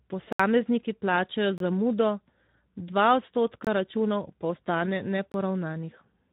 posamezniki plačajo z zamudo, dva odstotka računov pa ostane neporavnanih.